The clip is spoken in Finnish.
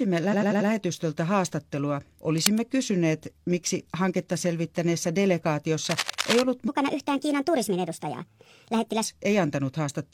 Pyysimme lähetystöltä haastattelua. Olisimme kysyneet, miksi hanketta selvittäneessä delegaatiossa ei ollut mukana yhtään Kiinan turismin edustajaa. Lähettiläs ei antanut haastattelua,